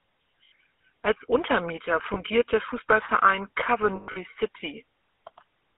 Als Untermieter fungiert der Fußballverein Coventry City.